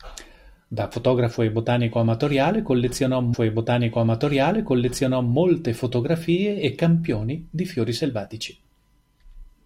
Da fotografo e botanico amatoriale, collezionò molte fotografie e campioni di fiori selvatici.